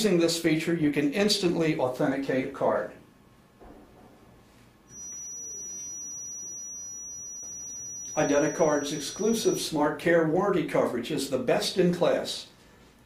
Using this feature, you can instantly authenticate a card. Identicard's exclusive Smart Care warranty coverage is the best in class.